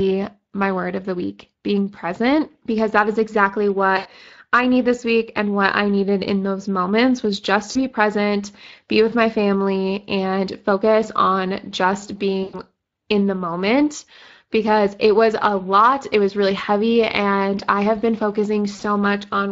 be my word of the week being present because that is exactly what I need this week and what I needed in those moments was just present, be with my family, and focus on just being in the moment because it was a lot. It was really heavy, and I have been focusing so much on